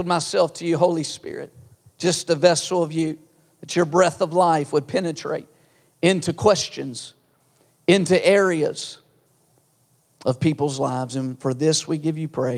myself to you, Holy Spirit, just a vessel of you, that your breath of life would penetrate into questions, into areas of people's lives. And for this we give you praise